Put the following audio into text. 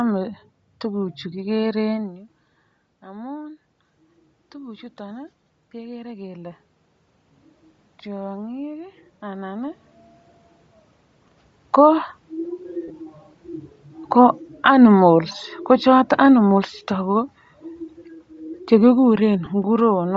tuguchu igere en yu amu tuguk chuton kegere kele tiongik anan ko ko animals ko choton ko animals ichuton ko chekikuren nguronok